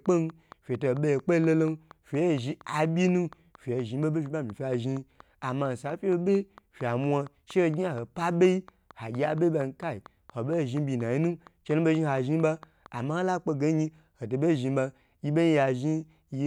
kpen feto buyekpe lolon fe zhi abyi nu fyezhi boboyi fe ba mi fye zhn ama osa fyebe fyemwa hagye hogyn ho pa bye yi hagye hobo zhn byinayi nu che nubo zhi ha zhn ba ama hola pkegeyi hoto bon zhn ban yiben ya zhn